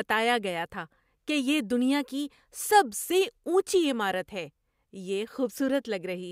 بتایا گیا تھا کہ یہ دنیا کی سب سے اونچی عمارت ہے۔ یہ خوبصورت لگ رہی